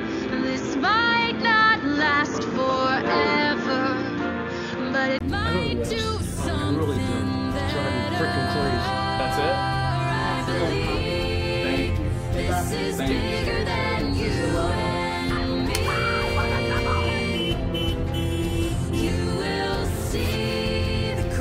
do something really do. Drive freaking crazy. That's it? Thank you. Thank you.